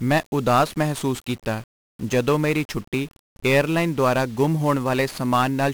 ਮੈਂ ਉਦਾਸ ਮਹਿਸੂਸ ਕੀਤਾ ਜਦੋਂ ਮੇਰੀ ਛੁੱਟੀ ਏਅਰਲਾਈਨ ਦੁਆਰਾ ਗੁੰਮ ਹੋਣ ਵਾਲੇ ਸਮਾਨ ਨਾਲ